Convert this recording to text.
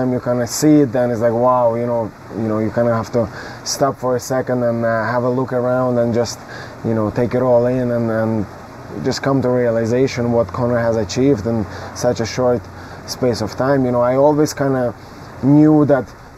you kind of see it, then it's like, wow, you know, you know, you kind of have to stop for a second and uh, have a look around and just, you know, take it all in and, and just come to realization what Conor has achieved in such a short space of time. You know, I always kind of knew that